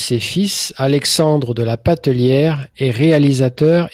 ses fils, Alexandre de La Patellière, est réalisateur et